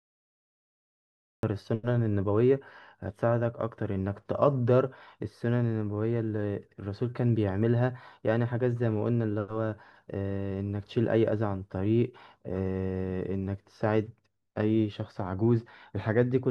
انك السنن النبويه هتساعدك اكتر انك تقدر السنن النبويه اللي الرسول كان بيعملها يعني حاجات زي ما قلنا اللي هو آه، انك تشيل اي اذى عن الطريق آه، انك تساعد اي شخص عجوز الحاجات دي